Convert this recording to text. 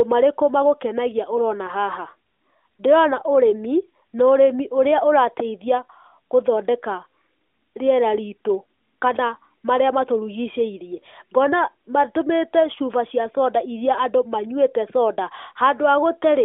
marĩkũ magũgũkenia ũroona haha? Ndĩrona ĩrĩmi na ũrĩmi ũrĩa ũrateithia gũthondeka rĩera riitu kana marĩa matũrigicĩirie. Ngona matũmĩrĩte cuba cia soda iria andũ manyuĩte soda. Handũ ha gũte rĩ,